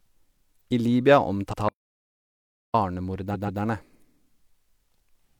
I Libya omtales «barnemorderne».